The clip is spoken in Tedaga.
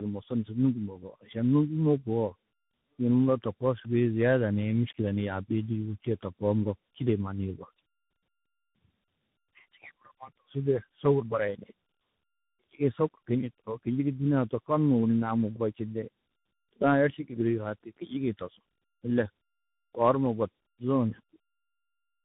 di mosu ni nûŋgumo yugó. Ašan nûŋgumo koo, yunu muro to koo sûgoi, ziyeda ni miškile ni yaabi-ĩ du yûgurtie to koo muro čî de mannu yugó. Kînjigi-ĩ muro mannu dige sobuũ, sobur barayini. Kînjigi-ĩ sobur kinnu tohu, kînjigi dînee-ã turkonu numa wûni naamo koo čindĩ. Tuda-ã êrši gibi di yuhati. Kînjigi-ĩ tosu, ille oor numa gutzuũ ni